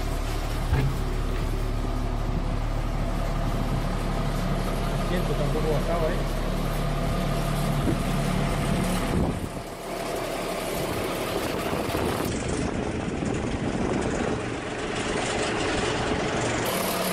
Siento, tampoco bajaba, eh.